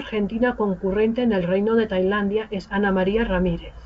argentina concurrente en el Reino de Tailandia es Ana Maria Ramírez.